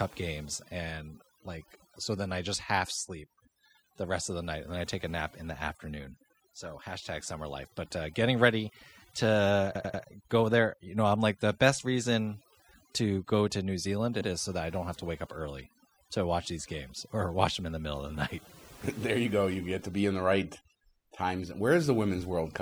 Cup games and like so then I just half sleep the rest of the night and I take a nap in the afternoon. So hashtag summer life. But uh, getting ready to go there, you know, I'm like the best reason to go to New Zealand is so that I don't have to wake up early to watch these games or watch them in the middle of the night. There you go. You get to be in the right times. Where is the Women's World